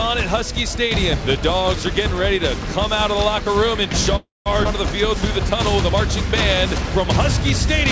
on at Husky Stadium. The Dawgs are getting ready to come out of the locker room and charge onto the field through the tunnel with a marching band from Husky Stadium.